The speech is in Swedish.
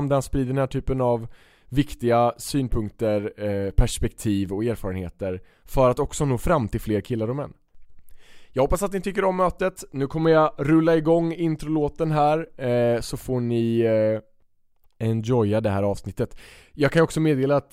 där han sprider den här typen av viktiga synpunkter, eh, perspektiv och erfarenheter för att också nå fram till fler killar och män. Jag hoppas att ni tycker om mötet, nu kommer jag rulla igång introlåten här eh, så får ni eh, enjoya det här avsnittet. Jag kan också meddela att